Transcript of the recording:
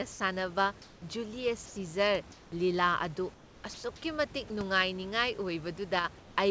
ꯁꯥꯟꯅꯕ Julius Caesar ꯂꯤꯂꯥ ꯑꯗꯨ ꯑꯁꯨꯛꯀꯤ ꯃꯇꯤꯛ ꯅꯨꯡꯉꯥꯏꯅꯤꯉꯥꯏꯕ ꯑꯣꯏꯕꯗꯨꯅ